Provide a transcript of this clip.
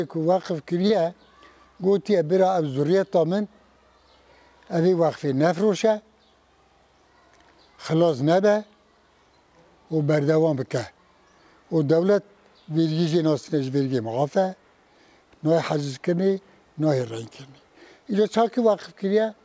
واقف وقف کریه يا برا او ذریت من اوی وقفی نفروشه خلاص نبه و بردوام بکه و دولت ویرگی جی ناسنش ویرگی معافه نوی حجز کنی نوی رنگ کنی اذا چاکی وقف کریه